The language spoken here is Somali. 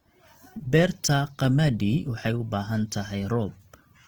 Beerta qamadi waxay u baahan tahay roob.